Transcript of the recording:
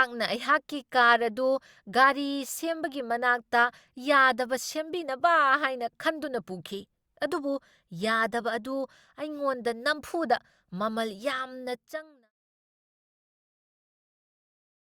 ꯑꯩꯍꯥꯛꯀꯤ ꯀꯥꯔ ꯑꯗꯨ ꯒꯥꯔꯤ ꯁꯦꯝꯕꯒꯤ ꯃꯅꯥꯛꯇ ꯌꯥꯗꯕ ꯁꯦꯝꯕꯤꯅꯕ ꯍꯥꯏꯅ ꯈꯟꯗꯨꯅ ꯄꯨꯈꯤ, ꯑꯗꯨꯕꯨ ꯌꯥꯗꯕ ꯑꯗꯨ ꯑꯩꯉꯣꯟꯗ ꯅꯝꯐꯨꯗ ꯃꯃꯜ ꯌꯥꯝꯅ ꯆꯪꯅ ꯁꯤꯜꯍꯟꯅꯕ ꯍꯣꯠꯅꯔꯛꯈꯤ ! ꯃꯁꯤ